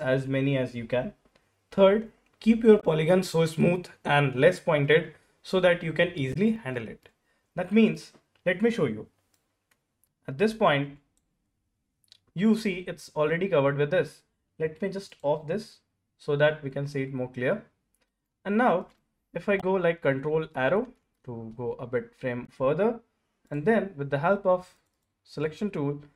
as many as you can. Third, keep your polygon so smooth and less pointed so that you can easily handle it. That means, let me show you. At this point, you see it's already covered with this. Let me just off this so that we can see it more clear. And now, if I go like control arrow to go a bit frame further, and then with the help of selection tool,